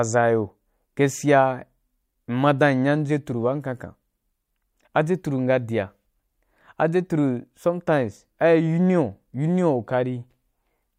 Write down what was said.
tsaʒa i yo gaskiya m ma dan m’nyan jethro ba mkankan, a jethro nga diya. A jethro sometines ai union, union wukari